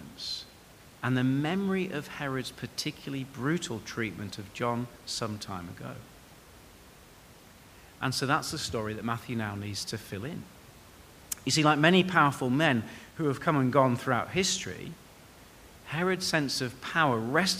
and the memory of Herod's particularly brutal treatment of John some time ago. And so that's the story that Matthew now needs to fill in. You see, like many powerful men who have come and gone throughout history, Herod's sense of power rested